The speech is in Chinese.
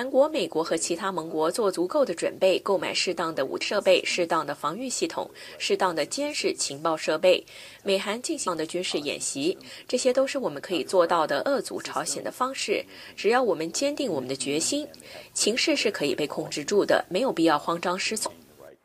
国、美国和其他盟国做足够的准备，购买适当的武设备、适当的防御系统、适当的监视情报设备，美韩进行当的军事演习，这些都是我们可以做到的遏阻朝鲜的方式。只要我们坚定我们的决心，情势是可以被控制住的，没有必要慌张失措。”